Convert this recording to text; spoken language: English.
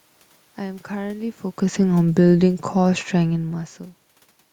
I am currently focusing on building core strength and muscle